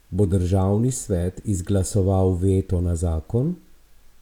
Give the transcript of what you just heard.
Bo državni svet izglasoval veto na zakon?